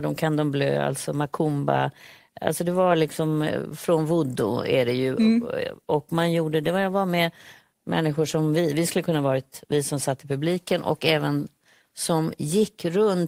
om candomblö, alltså macumba Alltså det var liksom eh, från voodoo är det ju. Mm. Och man gjorde, det var jag var med människor som vi, vi skulle kunna varit vi som satt i publiken och även som gick runt